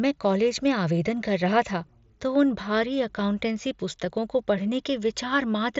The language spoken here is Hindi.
मैं कॉलेज में आवेदन कर रहा था तो उन भारी अकाउंटेंसी पुस्तकों को पढ़ने के विचार मात्र